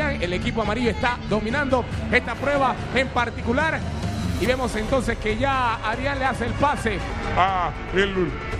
El equipo amarillo está dominando esta prueba en particular. Y vemos entonces que ya Arián le hace el pase a el